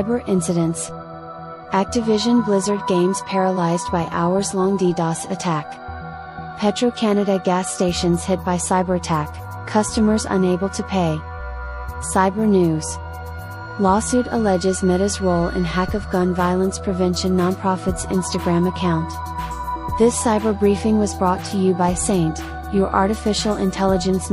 incidents. Activision Blizzard Games paralyzed by hours-long DDoS attack. Petro-Canada gas stations hit by cyber attack, customers unable to pay. Cyber News Lawsuit alleges Meta's role in hack of gun violence prevention nonprofit's Instagram account. This cyber briefing was brought to you by Saint, your artificial intelligence